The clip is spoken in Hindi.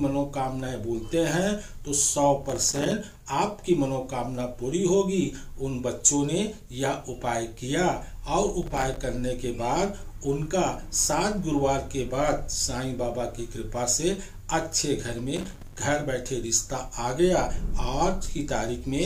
मनोकामनाएं बोलते हैं तो सौ परसेंट आपकी मनोकामना पूरी होगी उन बच्चों ने यह उपाय किया और उपाय करने के बाद उनका सात गुरुवार के बाद साईं बाबा की कृपा से अच्छे घर में घर बैठे रिश्ता आ गया आज की तारीख में